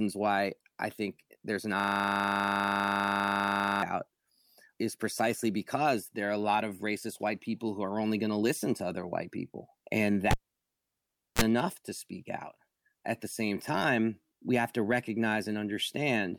why I think there's an out is precisely because there are a lot of racist white people who are only going to listen to other white people. And enough to speak out. At the same time, we have to recognize and understand